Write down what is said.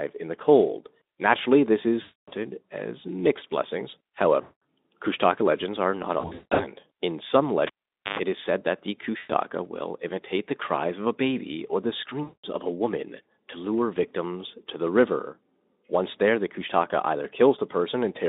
in the cold. Naturally, this is counted as mixed blessings. However, Kushtaka legends are not always pleasant. In some legends, it is said that the Kushtaka will imitate the cries of a baby or the screams of a woman to lure victims to the river, once there, the Kushtaka either kills the person and tears